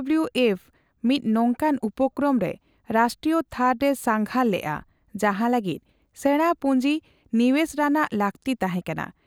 W F ᱢᱤᱫ ᱱᱚᱝᱠᱟᱱ ᱩᱯᱠᱨᱚᱢ ᱨᱮ ᱨᱟᱥᱴᱨᱤᱭᱚ ᱛᱷᱟᱨ ᱨᱮ ᱥᱟᱸᱜᱷᱟᱨ ᱞᱮᱜᱼᱟ ᱡᱟᱦᱟᱸ ᱞᱟᱹᱜᱤᱫ ᱥᱮᱬᱟ ᱯᱩᱸᱡᱤ ᱱᱤᱣᱮᱥ ᱨᱟᱱᱟᱜ ᱞᱟᱹᱠᱛᱤ ᱛᱟᱦᱮᱸᱠᱟᱱᱟ,